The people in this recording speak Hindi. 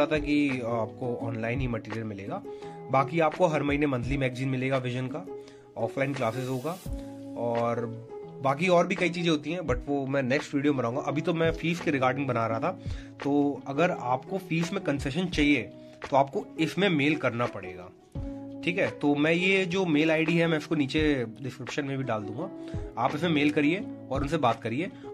था कि आपको ऑनलाइन ही मटेरियल मिलेगा बाकी आपको हर महीने मंथली मैगजीन मिलेगा विजन का ऑफलाइन क्लासेस होगा और बाकी और भी कई चीज़ें होती हैं बट वो मैं नेक्स्ट वीडियो में बनाऊंगा अभी तो मैं फीस के रिगार्डिंग बना रहा था तो अगर आपको फीस में कंसेशन चाहिए तो आपको इसमें मेल करना पड़ेगा ठीक है तो मैं ये जो मेल आईडी है मैं इसको नीचे डिस्क्रिप्शन में भी डाल दूंगा आप इसमें मेल करिए और उनसे बात करिए